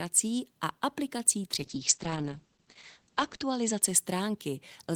aplikací a aplikací třetích stran. Aktualizace stránky